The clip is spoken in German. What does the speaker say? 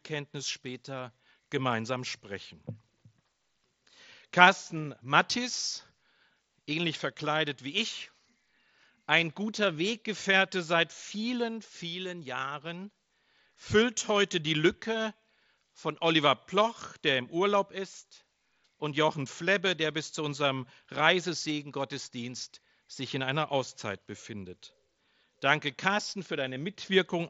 später gemeinsam sprechen. Carsten Mattis, ähnlich verkleidet wie ich, ein guter Weggefährte seit vielen, vielen Jahren, füllt heute die Lücke von Oliver Ploch, der im Urlaub ist, und Jochen Flebbe, der bis zu unserem Reisesegen-Gottesdienst sich in einer Auszeit befindet. Danke, Carsten, für deine Mitwirkung,